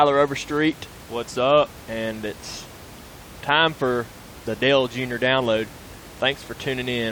Tyler Overstreet. What's up? And it's time for the Dale Jr. download. Thanks for tuning in.